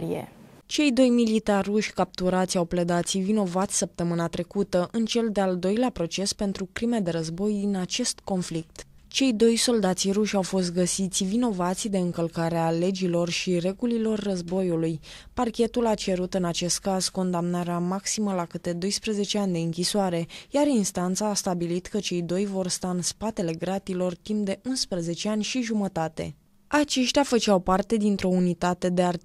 Cei doi militari ruși capturați au pledat vinovați săptămâna trecută în cel de-al doilea proces pentru crime de război din acest conflict. Cei doi soldați ruși au fost găsiți vinovați de încălcarea legilor și regulilor războiului. Parchetul a cerut în acest caz condamnarea maximă la câte 12 ani de închisoare, iar instanța a stabilit că cei doi vor sta în spatele gratilor timp de 11 ani și jumătate. Aceștia făceau parte dintr-o unitate de